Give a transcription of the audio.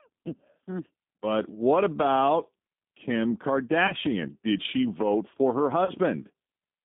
but what about Kim Kardashian? Did she vote for her husband?